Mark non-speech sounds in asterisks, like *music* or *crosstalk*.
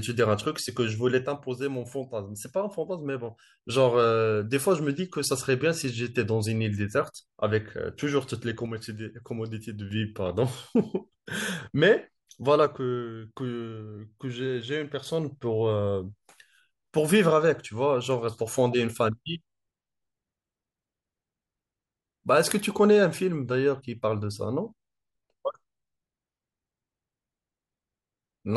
te dire un truc, c'est que je voulais t'imposer mon fantasme. C'est pas un fantasme, mais bon. Genre, euh, des fois, je me dis que ça serait bien si j'étais dans une île déserte, avec euh, toujours toutes les commodités, commodités de vie, pardon. *laughs* Mais voilà que, que, que j'ai, j'ai une personne pour, euh, pour vivre avec, tu vois, genre pour fonder une famille. Bah, est-ce que tu connais un film d'ailleurs qui parle de ça, non?